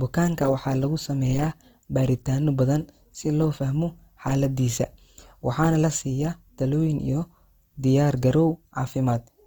bukaanka waxaa lagu sameeyaa baaritaano badan si loo fahmo xaaladiisa waxaana la siiyaa talooyin iyo diyaar garow caafimaad